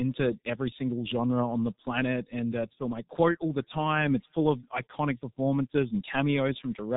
into every single genre on the planet. And uh, it's film I quote all the time. It's full of iconic performances and cameos from